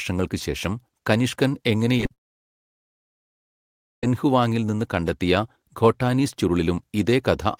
വർഷങ്ങൾക്ക് ശേഷം, കനിഷ്കൻ എങ്ങനെ ഡൻഹുവാങ്ങിൽ നിന്ന് കണ്ടെത്തിയ ഖോട്ടാനീസ് ചുരുളിലും ഇതേ കഥ